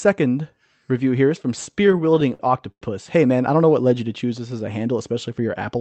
second review here is from Spear Wielding Octopus. Hey man, I don't know what led you to choose this as a handle, especially for your Apple